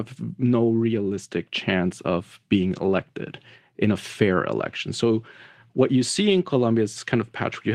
no realistic chance of being elected in a fair election. So what you see in Colombia is this kind of patchwork. You